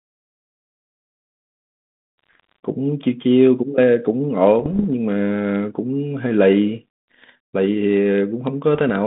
cũng chiêu chiêu cũng ê, cũng ổn nhưng mà cũng hơi lì, lì thì cũng không có tới